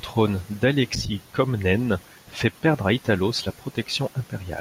trône d'Alexis Comnène fait perdre à Italos la protection impériale.